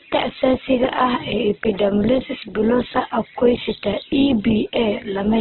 asaasiga ah ee epidermolysis bullosa acquisita (EBA) lama